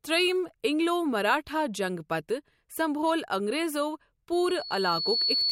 ترٛیِم اینگلو مراہٹھا جنگہٕ پتہٕ سنٛبھول انگریزو پورٕ علاقُک